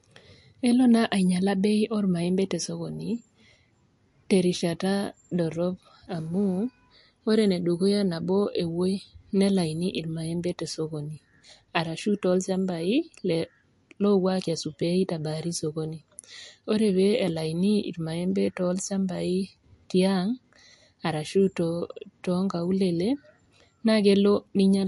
Elo naa ainyiala bei ormaembe tesokoni terishata dorrop amu ore enedukuya nabo epuoi nelaini irmaembe tesokoni arashu tolchambai le lopuo akesu peitabari sokoni ore pee elaini irmaembe tolsambai tiang arashu too tonkaulele naa kelo ninyiala